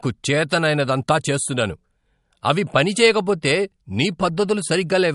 చేతనైనదంతా చేస్తున్నాను, అవి పని చెయ్యకపోతే నీ పద్దతులు సరిగ్గా